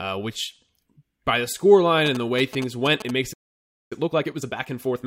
uh, which by the scoreline and the way things went, it makes it look like it was a back and forth